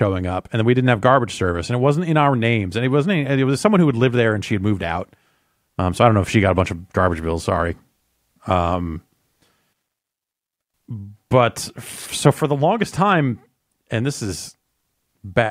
showing up, and then we didn't have garbage service, and it wasn't in our names, and it wasn't. It was someone who had lived there, and she had moved out. Um, so I don't know if she got a bunch of garbage bills. Sorry. Um, but f- so for the longest time, and this is ba-